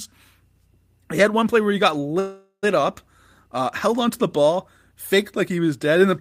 He had one play where he got lit up, uh, held onto the ball, faked like he was dead, and then